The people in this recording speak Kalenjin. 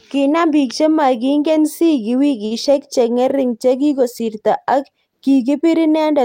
Kinam bik chemagingen Ziggy wikishek chengerik chekikosirto ,ak kigipir inendet